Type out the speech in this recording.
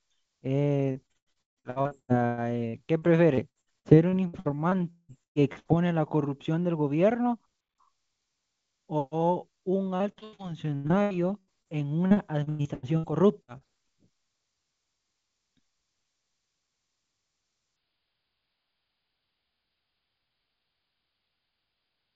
Eh, la otra, eh, ¿qué prefiere? ¿Ser un informante que expone la corrupción del gobierno o o un alto funcionario en una administración corrupta?